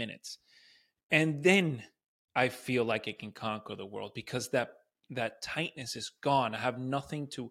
minutes. And then I feel like I can conquer the world because that that tightness is gone. I have nothing to